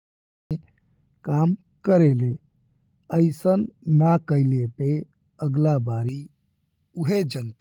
में काम करेला। अइसन ना कइले पे अगला बारी उहे जनता